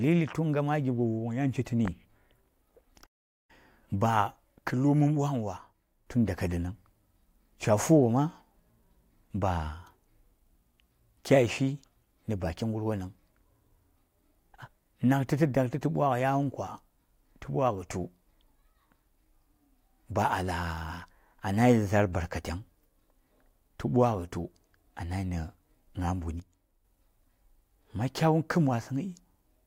kayi tuni gama a gipka vugai yan chi tu nib a ka lu man bwagən wa tun daga dang vung cha tuga ma ba kya yelshi na vi garwan vang, naktə ta dakta to kwago yawan kwa, ta bwago tub ba a nayi nazar barkate vung ta bwaga tu a nayi na nga mbumi amma kya wum kam wasangai